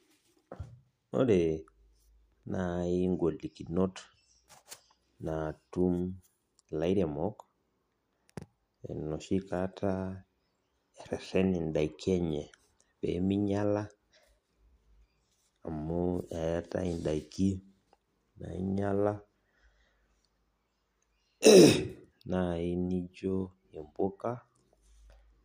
Ore nai ngolikinot natum lairemok enoshikata ereten ndakin enye peminyala amubeetae ndakin niminyala